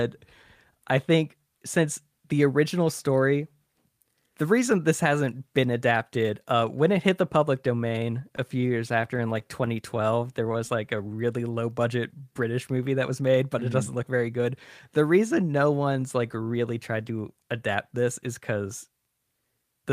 I think since the original story, the reason this hasn't been adapted, uh, when it hit the public domain a few years after in like 2012, there was like a really low budget British movie that was made, but mm-hmm. it doesn't look very good. The reason no one's like really tried to adapt this is because the